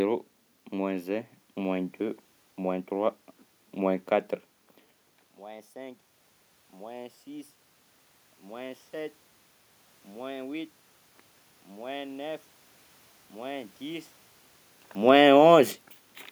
Zéro, moins un, moins deux, moins trois, moins quatre, moins cinq, moins six, moins sept, moins huit, moins neuf, moins dix, moins onze,